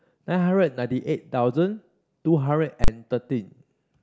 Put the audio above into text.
nine hundred ninety eight thousand two hundred and thirteen